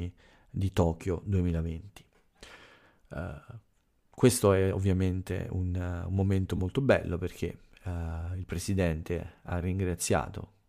di Tokyo 2020. Uh, eh, questo è ovviamente un, uh, un, momento molto bello perché uh, il presidente ha ringraziato